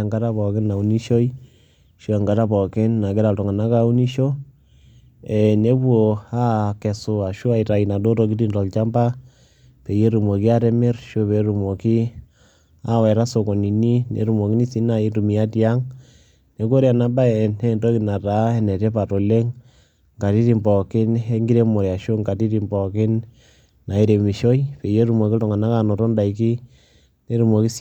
enkata pookin naunishoi ashu enkata pookin nagira iltung'anak aunisho ee nepuo aakesu ashu aitayu naduo tokitin tolchamba peyie etumoki aatimir ashu pee etumoki ayawaita sokonini netumokini sii nai aitumia tiang'. Neeku ore ena baye nee entoki nataa ene tipat oleng' nkatitin pookin enkiremore ashu nkatitn pookin nairemishoi peyie etumoki iltung'anak aanoto ndaiki netumoki